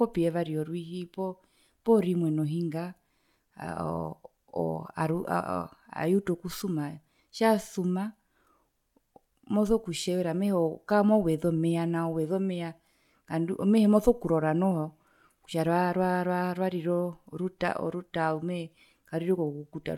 makopi yevari yorwiihi poyevari poo rimwe nohinga ayeutu okusuma tjiyasuma mosokutjevera mehee okaa moweza omeya nao oweza omeya ngandu mehee moso kurora noho kutja rwarwa rire orutaa orutaazu mehee mehee karuri kokukuta